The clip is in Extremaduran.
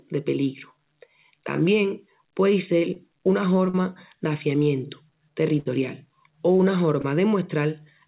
de peligru. Tamién puei sel una horma d'afiamientu territorial o una horma de muestral